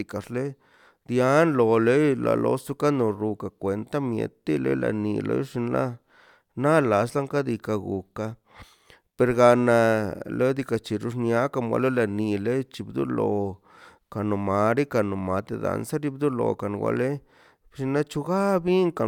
lia wa lex osa ka no lo runkan ta mieti lel la ni nox la nal las le kan ka dika gun ka per gana le dika chu gaxniakan wala la niene chidolo kano mari kano nate lanzeria bdokan wale xinachu gan binkan